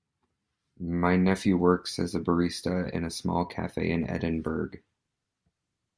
My nephew works as a barista in a small cafe in Edinburgh.